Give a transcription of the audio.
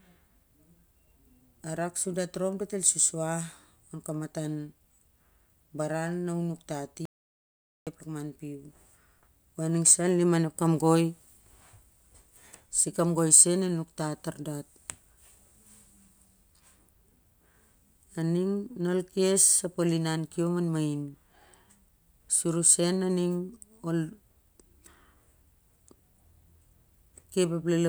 a rak sa dat rap dat el susuah on to baran na u nuktat ep lakmau pui. U a ning sa au liman ep kamgoi su e kamgoi seu el uuktat tar dat, a ning na ol kas ap ol inau kiom ai main sur u seu a ning ol kep ep lalauu